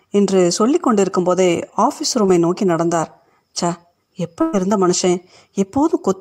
என்று சொல்லி கொண்டிருக்கும் போதே ஆஃபீஸ் ரூமை நோக்கி நடந்தார் ச எப்படி இருந்த மனுஷன் எப்போதும் கொத்து